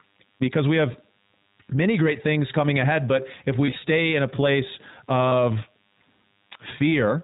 because we have many great things coming ahead. But if we stay in a place of fear,